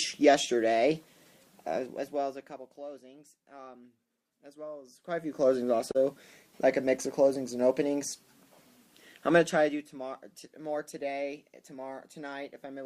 yesterday, as, uh, as well as a couple closings, um, as well as quite a few closings also, like a mix of closings and openings. I'm gonna try to do tomorrow, more today, tomorrow, tonight, if I'm able